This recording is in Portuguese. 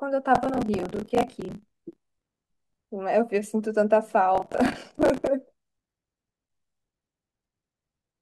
quando eu tava no Rio do que aqui. Eu, eu sinto tanta falta.